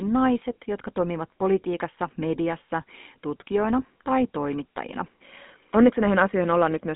naiset, jotka toimivat politiikassa, mediassa, tutkijoina tai toimittajina. Onneksi näihin asioihin ollaan nyt myös